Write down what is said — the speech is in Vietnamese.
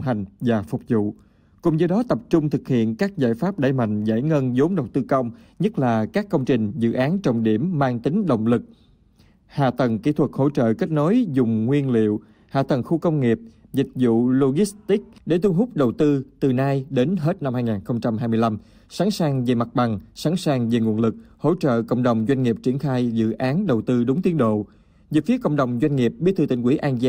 hành và phục vụ. Cùng với đó tập trung thực hiện các giải pháp đẩy mạnh giải ngân vốn đầu tư công, nhất là các công trình, dự án trọng điểm mang tính động lực, hạ tầng kỹ thuật hỗ trợ kết nối dùng nguyên liệu, hạ tầng khu công nghiệp, dịch vụ logistics để thu hút đầu tư từ nay đến hết năm 2025, sẵn sàng về mặt bằng, sẵn sàng về nguồn lực, hỗ trợ cộng đồng doanh nghiệp triển khai dự án đầu tư đúng tiến độ. Về phía cộng đồng doanh nghiệp, Bí thư tỉnh ủy An